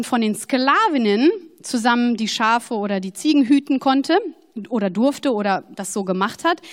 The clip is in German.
von den Sklavinnen zusammen die Schafe oder die Ziegen hüten konnte oder durfte oder das so gemacht hat,